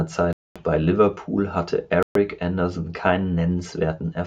Zeit bei Liverpool hatte Eric Anderson keinen nennenswerten